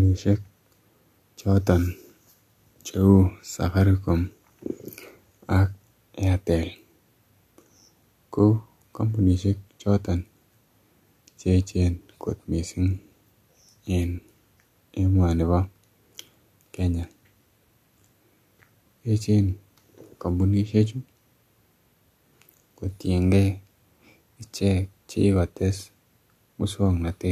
Kampunishek choton cheu safaricom ak airtel ko kampunishek choton cheechen kot mising emoni po Kenya echen kampunishek chu kotiengei ichek chekikotes musongnotet